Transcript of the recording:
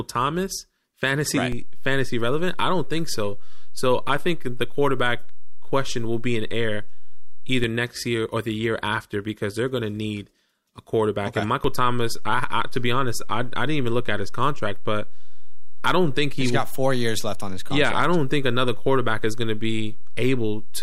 Thomas fantasy right. fantasy relevant? I don't think so. So I think the quarterback question will be in air either next year or the year after because they're going to need a quarterback. Okay. And Michael Thomas, I, I, to be honest, I I didn't even look at his contract, but I don't think he, has got four years left on his contract. Yeah, I don't think another quarterback is going to be able